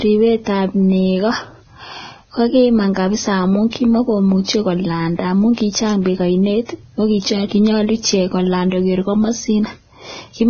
ribetab nekoo kokiiman kabisaa amun kimokomuche kolanda amun kochang beek oinet oo kinyolu ichek kolanda koba koker komosin,